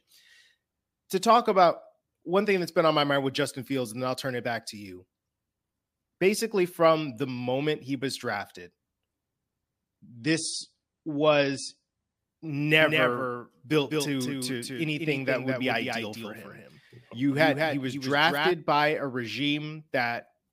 to talk about one thing that's been on my mind with Justin Fields, and then I'll turn it back to you. Basically, from the moment he was drafted, this was never built to to anything that would be ideal for him. You had he was drafted by a regime that